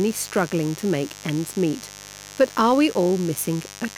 many struggling to make ends meet. But are we all missing a